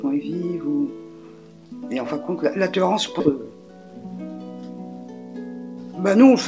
comment ils vivent. Et en fin de compte, la, tolérance, je pense Euh. Ben nous, on fait